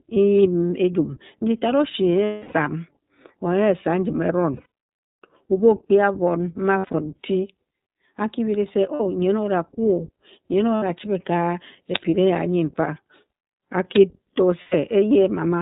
nyum ejum. Nji tat ori nya esam or nya esam njim eron, ebhu o kpi abhon mma a fon nti, a ki bhiri se o! Nyen o wure a kuo, nyen owure achibhe ka epiri nya nyi fa, a kito eye mama,